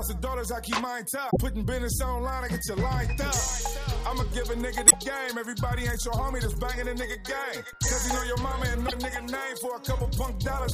flossing daughters, I keep mine top. Putting business online, I get you lined up. I'ma give a nigga the game. Everybody ain't your homie that's banging a nigga game. Cause you know your mama and nigga name for a couple punk dollars,